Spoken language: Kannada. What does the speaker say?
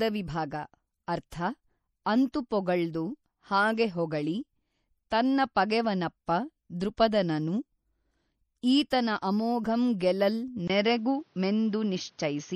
ಪದವಿಭಾಗ ಅರ್ಥ ಅಂತು ಪೊಗೞ್ದು ಹಾಗೆ ಹೊಗಳಿ ತನ್ನ ಪಗೆವನಪ್ಪ ದ್ರುಪದನನು ಈತನ ಅಮೋಘಂ ಗೆಲಲ್ ನೆರೆಗು ಮೆಂದು ನಿಶ್ಚೈಸಿ